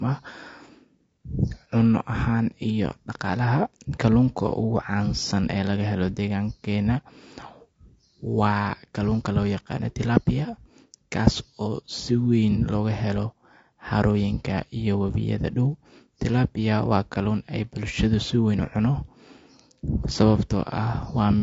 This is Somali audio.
u ah cunno ahaan iyo dhaqaalaha. Kalluunku ugu caansan ee laga helo deegaanka waa kalluunka loo yaqaan tilapia, kaas oo si weyn looga helo harooyinka iyo wabiyada dhow. Tilapia waa kalluun ay bulshadu si weyn u cunto, sababtoo ah waa